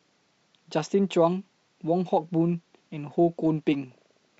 Justin Zhuang Wong Hock Boon and Ho Kwon Ping